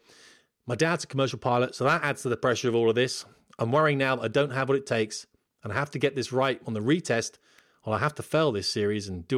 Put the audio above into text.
My dad's a commercial pilot, so that adds to the pressure of all of this. I'm worrying now that I don't have what it takes, and I have to get this right on the retest well, I have to fail this series and do